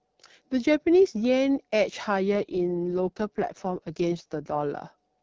the Japanese yen edged higher in local platform against the dollar